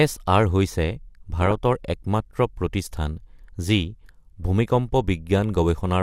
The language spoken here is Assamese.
আই.এছ.আৰ হৈছে ভাৰতৰ একমাত্ৰ প্ৰতিষ্ঠান যি ভূমিকম্প বিজ্ঞান গৱেষণাৰ